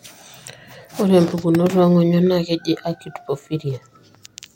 ore pukunoto ongonyo na keji acute porphyria.